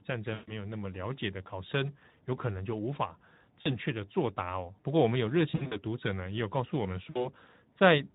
战争有那么了解的考生，有可能就无法正确的作答哦。不过我们有热心的读者呢，也有告诉我们说，在